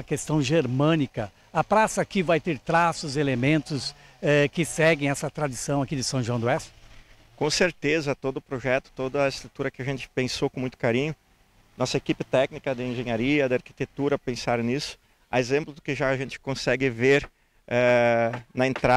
questão germânica. A praça aqui vai ter traços, elementos eh, que seguem essa tradição aqui de São João do Oeste? Com certeza, todo o projeto, toda a estrutura que a gente pensou com muito carinho, nossa equipe técnica de engenharia, de arquitetura, pensar nisso, a exemplo do que já a gente consegue ver é, na entrada,